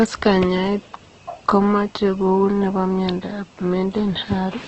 kanyaet komechee kouy nepoo miondop Mendenhall?